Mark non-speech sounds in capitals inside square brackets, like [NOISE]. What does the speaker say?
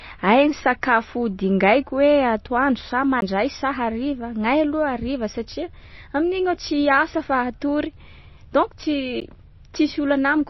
aia ny sakafo dingaiko hoe atoandro sa maraindray sa hariva? Gnahy aloha hariva satria amin’iny aho tsy hiasa fa hatory. Donc tsy [HESITATION] tsisy olana amiko